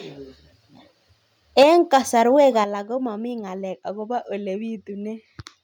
Eng' kasarwek alak ko mami ng'alek akopo ole pitunee